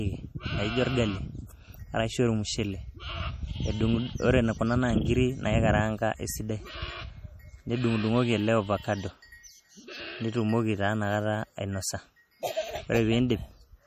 naijo orgali arashu ormshele . ore kuna naa nkiri naikaranga esidai nidungdngoki ele ovacado nitumoki taa ina kata ainosa .ore pindip